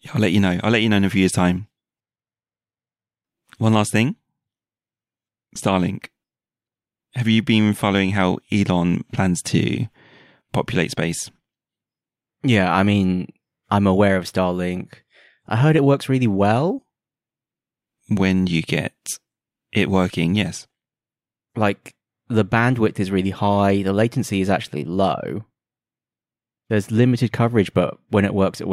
Yeah, I'll let you know. I'll let you know in a few years' time. One last thing Starlink. Have you been following how Elon plans to populate space? Yeah, I mean, I'm aware of Starlink. I heard it works really well. When you get it working, yes. Like the bandwidth is really high, the latency is actually low. There's limited coverage, but when it works, it